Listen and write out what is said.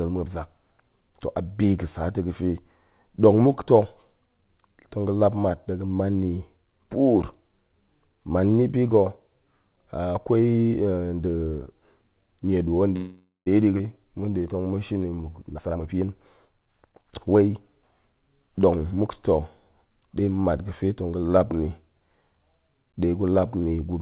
del muop zak, toh abi ga̱ sa ta̱ ɗong muk ta̱, la tong ga̱ lap mat ɗe ga̱ man ni puur, man ni bi ga̱. akai nda̱ nie nwo ɗe ɗi ga̱ mun ɗe tong mu shin i muk nasara muop yin, wai, ɗong muk ta̱ ɗe mat ga̱ fe tong ga̱ lat ni, ɗe gu lap ni gu